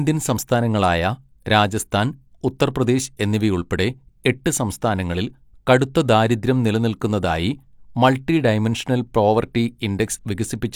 സംസ്ഥാനങ്ങളായ രാജസ്ഥാൻ, ഉത്തർപ്രദേശ് എന്നിവയുൾപ്പെടെ എട്ട് സംസ്ഥാനങ്ങളിൽ കടുത്ത ദാരിദ്ര്യം നിലനിൽക്കുന്നതായി മൾട്ടിഡൈമെൻഷണൽ പ്രോവർട്ടി ഇൻഡക്സ് വികസിപ്പിച്ചവരുടെ